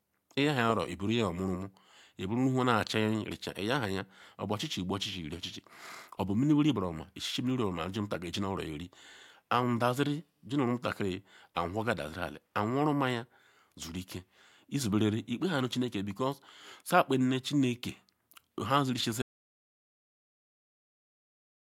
iyahaya oro iburu nye yomurumu iburu hunaduyi richa iyahaya obuochi igbu ochi nochichi obu nimi wuri nburuoma ishishi miniwuri buruoma omutakiri jinuoro ri, adaziri jinu rumutakiriyi whorga dazirieli anwuru mayia suruke. Isu berere ikpe ha nu chine chineke because za akpe nu ne chineke nha zizisi zila